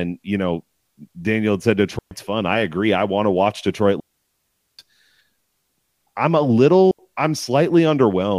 And, you know, Daniel said Detroit's fun. I agree. I want to watch Detroit I'm a little, I'm slightly underwhelmed,